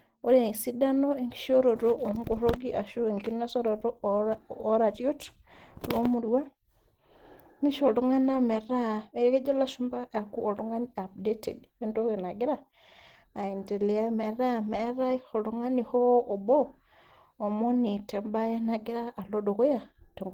ore esidano enkishooroto onkorroki ashu enkinosaroto ora oratiot lomurua nisho iltung'anak metaa ekejo ilashumpa aaku oltung'ani wentoki nagira updated wentoki nagira aendelea metaa meetae oltung'ani hoo obo omoni tembaye nagira alo dukuya tenkop